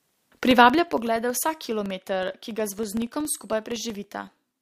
Privablja poglede vsak kilometer, ki ga z voznikom skupaj preživita.